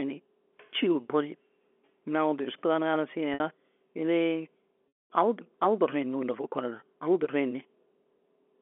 nusreni ciima bunu mire deri a nuu dugusu taganigaa sigin ina ini aũ aũ doroyinni mûlofur kogo na aũ doroyinni